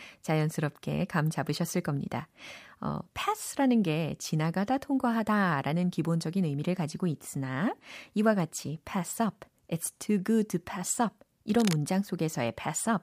자연스럽게 감 잡으셨을 겁니다. 어, pass라는 게 지나가다 통과하다 라는 기본적인 의미를 가지고 있으나 이와 같이 pass up, it's too good to pass up 이런 문장 속에서의 pass